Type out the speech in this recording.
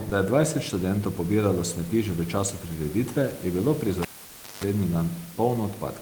da je dvajset študentov pobiralo smeti že v času prireditve, je bilo prizorišče naslednji dan polno odpadkov.